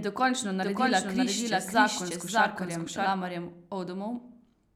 dokončno naredila križ čez zakon s košarkarjem Lamarjem Odomom?